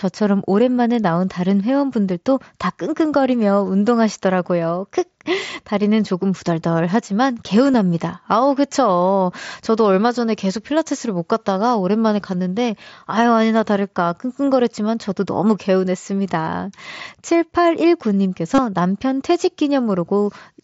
저처럼 오랜만에 나온 다른 회원분들도 다 끙끙거리며 운동하시더라고요. 크 다리는 조금 부덜덜하지만 개운합니다. 아우, 그쵸. 저도 얼마 전에 계속 필라테스를 못 갔다가 오랜만에 갔는데, 아유, 아니나 다를까. 끙끙거렸지만 저도 너무 개운했습니다. 7819님께서 남편 퇴직 기념으로 고